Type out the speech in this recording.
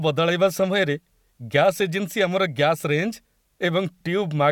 ବଦଳାଇବା ସମୟରେ gas agency ଆମର ଗ୍ୟାସ ରେଞ୍ଜ ଏବଂ ଟ୍ୟୁବ୍